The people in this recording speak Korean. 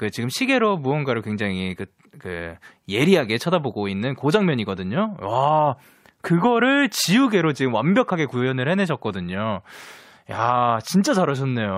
그 지금 시계로 무언가를 굉장히 그, 그 예리하게 쳐다보고 있는 고 그 장면이거든요. 와, 그거를 지우개로 지금 완벽하게 구현을 해내셨거든요. 야, 진짜 잘하셨네요.